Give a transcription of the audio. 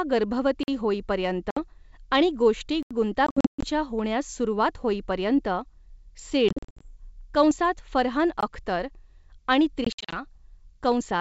गर्भवती होईपर्यंत आणि गोष्टी गुंतागुंतीच्या होण्यास सुरवात होईपर्यंत सिड कंसात फरहान अख्तर आणि त्रिशा कंसात